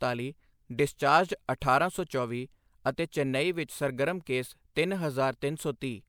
ਚਤਾਲੀ, discharged ਅਠਾਰਾਂ ਸੌ ਚੌਵੀ ਅਤੇ ਚੇਨਈ ਵਿੱਚ ਸਰਗਰਮ ਕੇਸ ਤਿੰਨ ਹਜ਼ਾਰ ਤਿੰਨ ਸੌ ਤੀਹ।